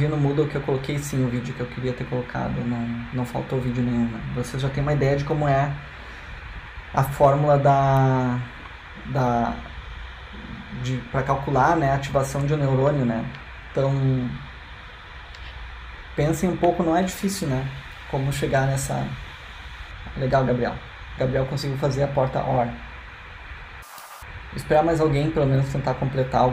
vi no Moodle que eu coloquei sim o vídeo que eu queria ter colocado, não, não faltou vídeo nenhum. Né? Vocês já têm uma ideia de como é a fórmula da, da para calcular né, a ativação de um neurônio, né? Então pensem um pouco, não é difícil, né? Como chegar nessa. Legal, Gabriel. Gabriel conseguiu fazer a porta OR. Esperar mais alguém, pelo menos tentar completar